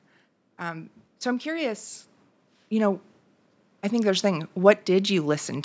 Um, so I'm curious, you know, I think there's a thing, what did you listen